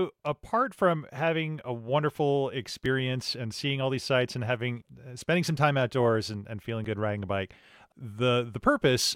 apart from having a wonderful experience and seeing all these sites and having uh, spending some time outdoors and, and feeling good riding a bike, the the purpose